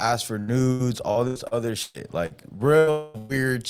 Ask for nudes, all this other shit, like real weird